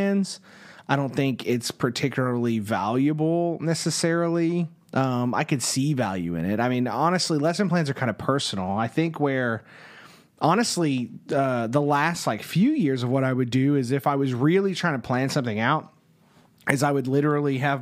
plans. I don't think it's particularly valuable necessarily. Um, I could see value in it. I mean, honestly, lesson plans are kind of personal. I think where honestly, uh, the last like few years of what I would do is if I was really trying to plan something out, is I would literally have